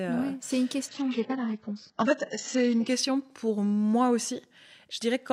c'est une question, j'ai pas la réponse. En fait, c'est une question pour moi aussi. Je dirais qu'en